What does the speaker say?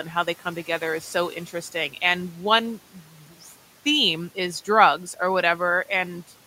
and how they come together is so interesting. And one theme is drugs or whatever and